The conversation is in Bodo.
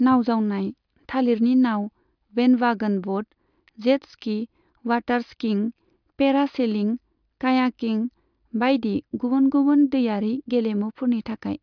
नाउ जावनाय, थालिरनि नाउ, bandwagon boat, jet ski, water skiing, parasailing, kayaking बायदि गुबुन गुबुन दैयारि गेलेमुफोरनि थाखाय